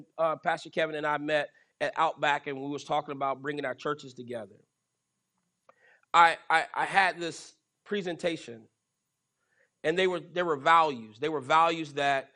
uh, Pastor Kevin and I met at Outback, and we was talking about bringing our churches together. I I, I had this presentation, and they were there were values. They were values that,